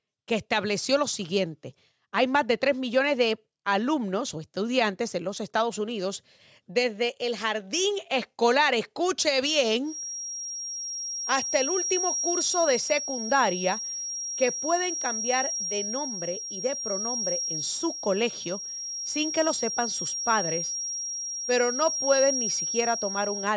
que estableció lo siguiente. Hay más de 3 millones de alumnos o estudiantes en los Estados Unidos desde el jardín escolar, escuche bien, hasta el último curso de secundaria que pueden cambiar de nombre y de pronombre en su colegio sin que lo sepan sus padres, pero no pueden ni siquiera tomar un